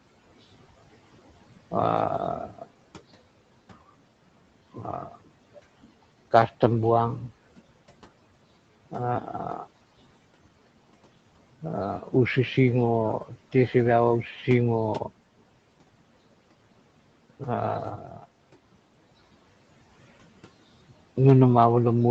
a kastam buang o ususing o nunamap ula